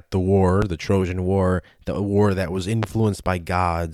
the war, the Trojan War, the war that was influenced by gods